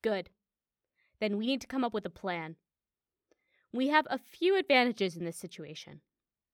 Good. Then we need to come up with a plan. We have a few advantages in this situation.